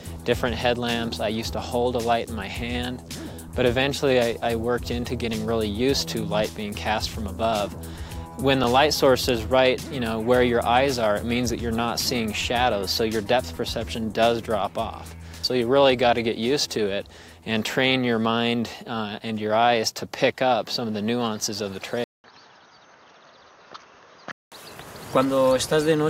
different headlamps. I used to hold a light in my hand, but eventually I, I worked into getting really used to light being cast from above. When the light source is right, you know, where your eyes are, it means that you're not seeing shadows, so your depth perception does drop off. So you really got to get used to it and train your mind uh, and your eyes to pick up some of the nuances of the trail. Cuando estás de